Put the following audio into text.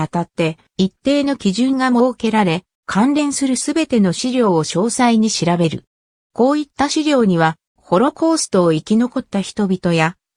あたって、一定の基準が設けられ、関連するすべての資料を詳細に調べる。こういった資料には、ホロコーストを生き残った人々や、